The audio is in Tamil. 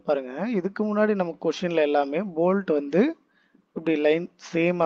பாருங்கள் இதுக்கு முன்னாடி நம்ம கொஷினில் எல்லாமே போல்ட் வந்து இப்படி லைன் சேமாக